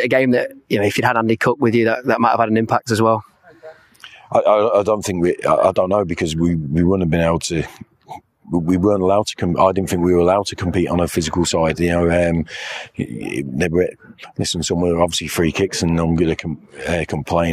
it a game that, you know, if you'd had Andy Cook with you, that, that might have had an impact as well? I, I, don't think we. I, I, don't know because we, we wouldn't have been able to we weren't allowed to I didn't think we were allowed to compete on a physical side. You know, um, they were listen. Some were obviously free kicks, and I'm going to com- uh, complain